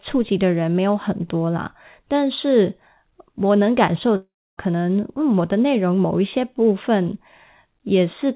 触及的人没有很多啦，但是我能感受可能嗯我的内容某一些部分也是